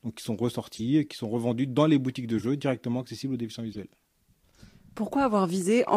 Donc qui sont ressortis, qui sont revendus dans les boutiques de jeux directement accessibles aux déficients visuels. Pourquoi avoir visé en